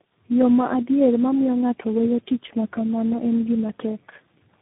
Yo ma adier ma miyo ng’ato weyo tich ma kamano en gima tek.